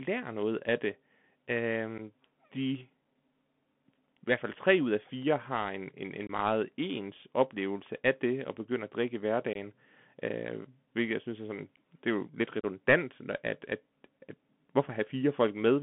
lærer noget af det. Øh, de i hvert fald tre ud af fire har en, en, en meget ens oplevelse af det, og begynder at drikke i hverdagen. Øh, hvilket jeg synes er sådan, det er jo lidt redundant, at, at hvorfor have fire folk med,